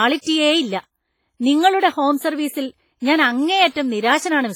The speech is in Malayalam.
ക്വാളിറ്റിയേയില്ല. നിങ്ങളുടെ ഹോം സർവീസിൽ ഞാൻ അങ്ങേയറ്റം നിരാശനാണ് മിസ്റ്റര്‍.